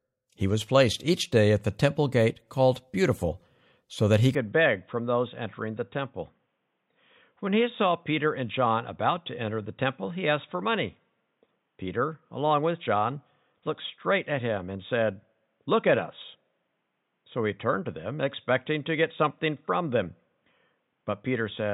He was placed each day at the temple gate called Beautiful, so that he could beg from those entering the temple. When he saw Peter and John about to enter the temple, he asked for money. Peter, along with John, looked straight at him and said, Look at us. So he turned to them, expecting to get something from them. But Peter said,